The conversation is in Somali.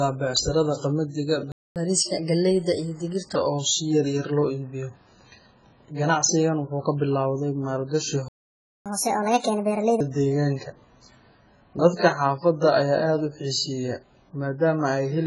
beecsharada qamadiga, bariiska, galleyda iyo digirta oo si yar yar loo iibiyo. Ganacsigan wuxuu ka bilowday maalgashi hoose oo laga keenay beeraleyda deegaanka. Dadka xaafadda ayaa aad u xiiseeya, maadaama ay heli